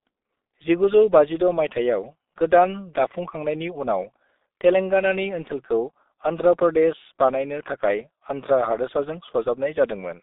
1956 मायथायाव गोदान दाफुंखांनायनि उनाव, तेलेंगानानि ओनसोलखौ अन्ध्र' प्रदेश बानायनो थाखाय अन्ध्र' हादोरसाजों सरजाबनाय जादोंमोन।